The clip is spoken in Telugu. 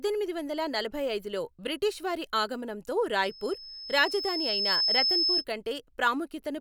పద్దెనిమిది వందల నలభైఐదులో బ్రిటిష్ వారి ఆగమనంతో రాయ్పూర్, రాజధాని అయిన రతనపుర్ కంటే ప్రాముఖ్యతను